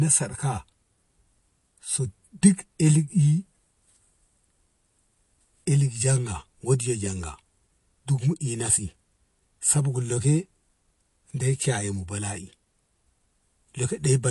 saɗaka suk duk ele i eli e janga ward e janga duk mu ina se loke ɗowen